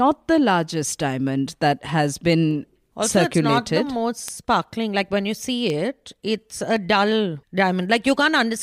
not the largest diamond that has been also, circulated. it's not the most sparkling. Like when you see it, it's a dull diamond. Like you can't understand